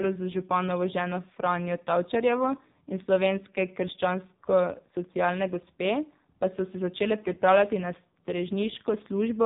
z županovo ženo Franjo Tavčarjevo in slovenske krščanskosocialne gospe pa so se začele pripravljati na strežniško službo